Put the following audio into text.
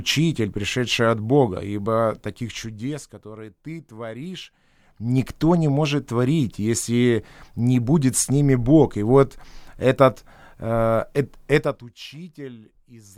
учитель, пришедший от Бога, ибо таких чудес, которые ты творишь, никто не может творить, если не будет с ними Бог. И вот этот, э, этот учитель